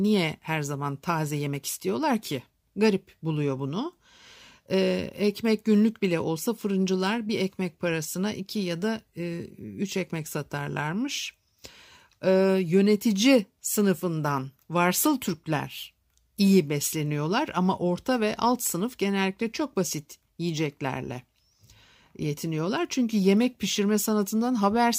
niye her zaman taze yemek istiyorlar ki? Garip buluyor bunu. Ee, ekmek günlük bile olsa fırıncılar bir ekmek parasına iki ya da e, üç ekmek satarlarmış. Ee, yönetici sınıfından varsıl Türkler iyi besleniyorlar ama orta ve alt sınıf genellikle çok basit yiyeceklerle yetiniyorlar. Çünkü yemek pişirme sanatından